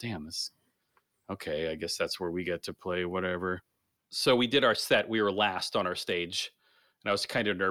damn, this. Okay, I guess that's where we get to play. Whatever. So we did our set. We were last on our stage, and I was kind of